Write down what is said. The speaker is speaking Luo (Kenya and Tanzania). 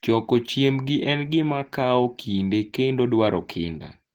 Choko chiembgi en gima kawo kinde kendo dwaro kinda.